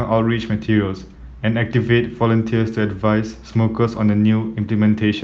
outreach materials and activate volunteers to advise smokers on the new implementation